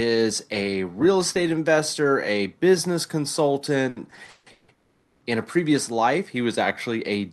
is a real estate investor, a business consultant. In a previous life, he was actually a